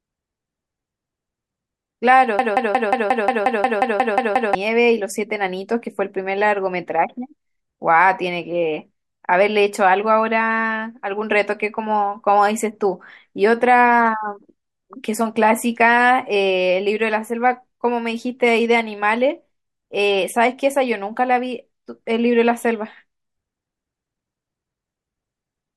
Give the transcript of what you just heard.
Claro, Blancanieve y los siete enanitos, que fue el primer largometraje, guau, tiene que haberle hecho algo ahora, algún retoque como, como dices tú. Y otra que son clásicas, eh, El libro de la selva, como me dijiste ahí de animales, eh, ¿sabes qué? Esa yo nunca la vi, tu- El libro de la selva.